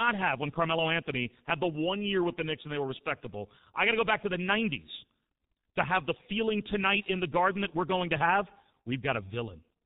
not have when Carmelo Anthony had the one year with the Knicks and they were respectable. I got to go back to the 90s to have the feeling tonight in the garden that we're going to have. We've got a villain.